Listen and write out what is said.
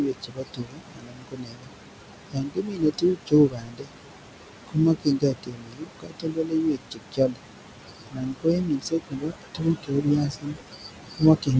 chebo tugaa ana ko negoo, yon kiminee tugug che uu bandek komokyikgee temik kotoldoleywek che kyolee anan ko en minset nebo tugug che uu byasinik komokyigee